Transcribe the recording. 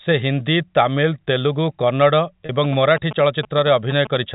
ସେ ହିନ୍ଦୀ, ତାମିଲ, ତେଲଗୁ, କନ୍ନଡ଼ ଏବଂ ମରାଠୀ ଚଳଚ୍ଚିତ୍ରରେ ଅଭିନୟ କରିଛନ୍ତି